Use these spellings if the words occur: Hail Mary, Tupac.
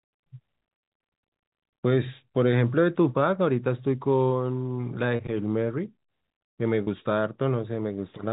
Pues, por ejemplo, de Tupac, ahorita estoy con la de Hail Mary, que me gusta harto, no sé, me gusta la